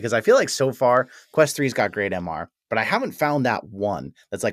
because I feel like so far Quest Three's got great MR, but I haven't found that one. That's like